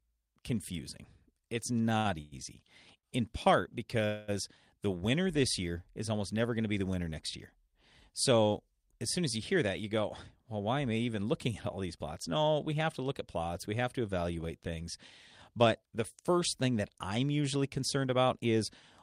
confusing it's not easy, in part because the winner this year is almost never going to be the winner next year. So as soon as you hear that, you go, well, why am I even looking at all these plots? No, we have to look at plots, we have to evaluate things. But the first thing that I'm usually concerned about is